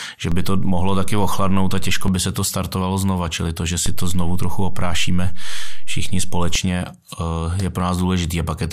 že by to mohlo taky ochladnout a těžko by se to startovalo znova, čili to, že si to znovu trochu oprášíme všichni společně, eh, je pro nás důležitý. A pak je